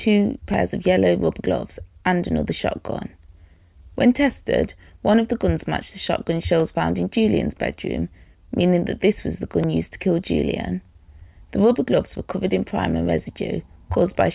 two pairs of yellow rubber gloves and another shotgun. When tested, one of the guns matched the shotgun shells found in Julian's bedroom, meaning that this was the gun used to kill Julian. The rubber gloves were covered in primer residue caused by